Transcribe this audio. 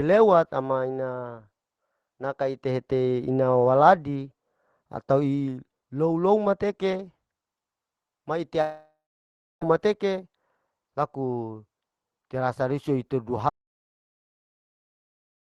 lewat ama ina naka ite hete ina walawadi atau i'ilou mateke ma ite mateke, laku terasa risu iter dua